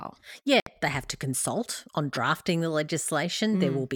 Yeah, they have to consult on drafting the legislation. Mm. There will be